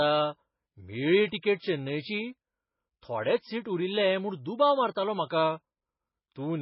मेळ्ळी तिकेट चेन्नयची? थोडेच सीट उरिल्ले म्हूण दुबाव मारतालो म्हाका. तूं